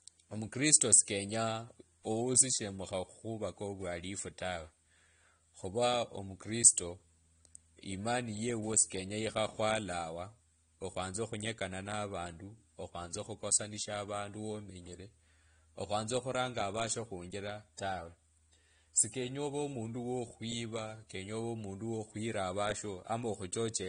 omukristo sikenya okhusishe mumakhava ka ovwalifu tawe khuvaa omukristo imani yeuwo sikenya ikhakhwalawa okhwanza okhunyekana na vandu okhwanza okhukosanisha avandu womenyire okhwenza khuranga ovasho khwijila tawe sikenya ovee omungu wo khuwiva, kenya e over omundu wo khwira avasho, ama okhuchochea